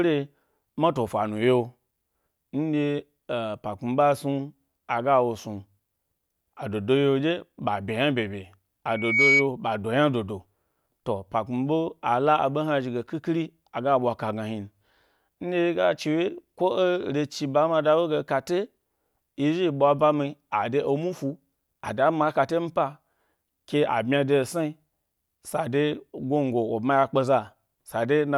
ɓore, mator fanu yi’ o nɗye a-pa kpmi ɓa a snu aga wo snu, adodo yi’o ɗye ɓa bye yna bye bye adodo yi’o ɓa do yna do do, to, ‘pa kpmi ɓe a la a ɓe hna zhi ge қhiқhiri aga ɓwa ka gna hnin. Nɗye yi chiwye, ko e, re chi ba ma da ɓe ge kate yi zhi yi ɓwa ‘ba mi ade emu fu ada ma ẻ kate mpa ke a ɓmya de e snae sade gongo wo bma ya kpe za, sa de